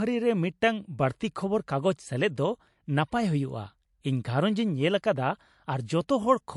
ᱰᱮᱞᱤᱵᱷᱟᱨᱤᱨᱮ ᱢᱤᱫᱴᱟᱝ ᱵᱟᱹᱲᱛᱤ ᱠᱷᱚᱵᱚᱨ ᱠᱟᱜᱚᱡᱽ ᱥᱮᱞᱮᱫ ᱫᱚ ᱱᱟᱯᱟᱭ ᱦᱩᱭᱩᱜᱼᱟ ! ᱤᱧ ᱜᱷᱟᱨᱚᱸᱡᱽ ᱤᱧ ᱧᱮᱞ ᱟᱠᱟᱫᱟ ᱟᱨ ᱡᱚᱛᱚ ᱦᱚᱲ